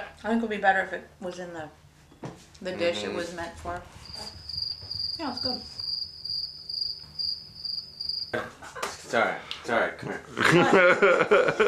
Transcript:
I think it would be better if it was in the the dish mm -hmm. it mm-hmm. was meant for. Yeah, it's good. It's alright. It's alright. Come here.